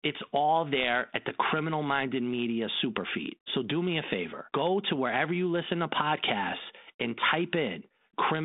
It's all there at the Criminal Minded Media super feed. So do me a favor go to wherever you listen to podcasts and type in